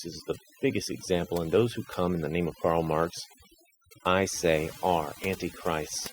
is the biggest example. And those who come in the name of Karl Marx, I say, are antichrists.